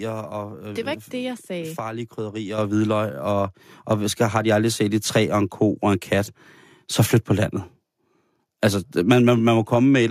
og øh, det var ikke det, jeg sagde. farlige krydderier og hvidløg, og, og skal, har de aldrig set et træ og en ko og en kat, så flyt på landet. Altså, man, man, man må komme med et